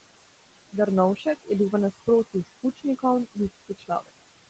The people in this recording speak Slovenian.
Drnovšek je bil v nasprotju s Pučnikom ljudski človek.